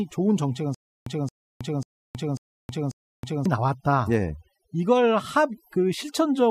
좋은 정책은 나왔다. 네. 이걸 합 그 실천적으로